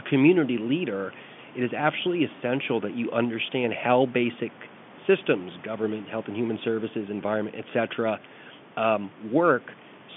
community leader, it is absolutely essential that you understand how basic systems, government, health and human services, environment, et cetera, um, work